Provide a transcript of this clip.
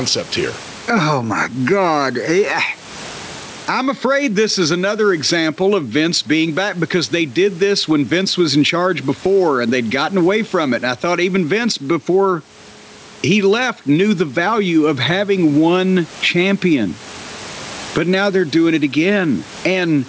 concept here? Oh my God. Eh, eh. I'm afraid this is another example of Vince being back because they did this when Vince was in charge before and they'd gotten away from it. I thought even Vince, before he left, knew the value of having one champion. But now they're doing it again. And